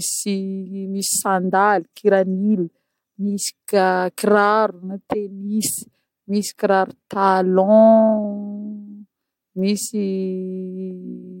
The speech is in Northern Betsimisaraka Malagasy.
misy sandaly, kiranil, misy ka-kiraro na tennis, misy kiraro talon-n-n, misy-y-y-y